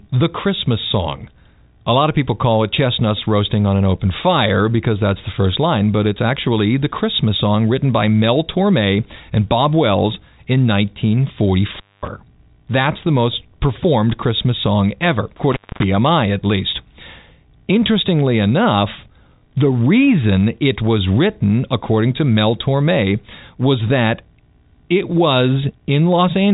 the Christmas song. A lot of people call it chestnuts roasting on an open fire because that's the first line, but it's actually the Christmas song written by Mel Torme and Bob Wells in 1944. That's the most performed Christmas song ever, according BMI at least. Interestingly enough, the reason it was written, according to Mel Torme, was that it was in Los